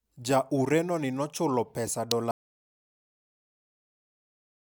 Ja Ureno ni nochul pesa $